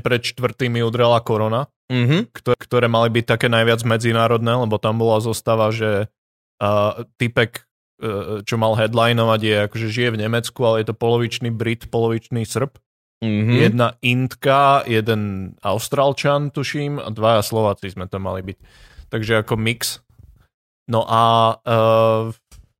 pred čtvrtými udrela korona, mm-hmm. ktoré mali byť také najviac medzinárodné, lebo tam bola zostava, že uh, typek, uh, čo mal headlinovať, je akože žije v Nemecku, ale je to polovičný Brit, polovičný Srb. Mm-hmm. Jedna Indka, jeden Austrálčan, tuším, a dvaja Slováci sme to mali byť. Takže ako mix. No a uh,